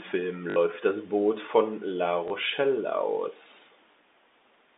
Film läuft das Boot von La Rochelle aus.